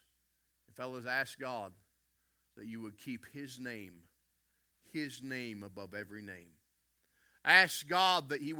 the fellows ask God that you would keep his name, his name above every name. Ask God that he